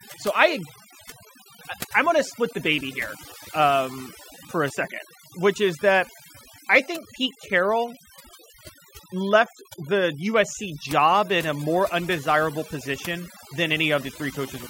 So I, I'm going to split the baby here um, for a second, which is that I think Pete Carroll left the USC job in a more undesirable position than any of the three coaches we're